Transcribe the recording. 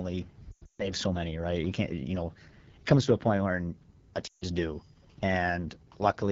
only save so many, right? You can't, you know, comes to a point where a team's due, and luckily,